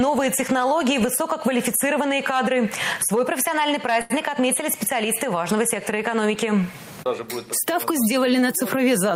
новые технологии, высококвалифицированные кадры. Свой профессиональный праздник отметили специалисты важного сектора экономики. Ставку сделали на цифровизацию.